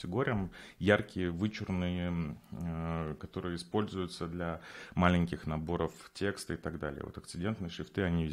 категориям, яркие, вычурные, э, которые используются для маленьких наборов текста и так далее. Вот акцидентные шрифты, они